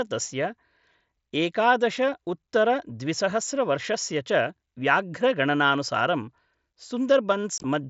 भारतस्य एकादश उत्तर द्विसहस्र वर्षस्य च व्याघ्र गणनानुसारं, सुन्दर्बन्स्